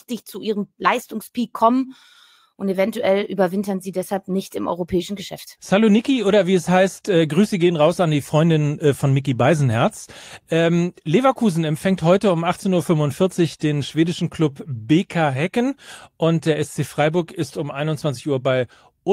richtig zu ihrem Leistungspeak kommen und eventuell überwintern sie deshalb nicht im europäischen Geschäft. Saloniki oder wie es heißt, äh, Grüße gehen raus an die Freundin äh, von Mickey Beisenherz. Ähm, Leverkusen empfängt heute um 18.45 Uhr den schwedischen Club BK Hecken und der SC Freiburg ist um 21 Uhr bei